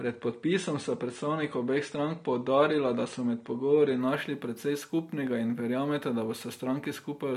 Pred podpisom sta predstavnika obeh strank poudarila, da so med pogovori našli precej skupnega in verjameta, da bosta stranki skupaj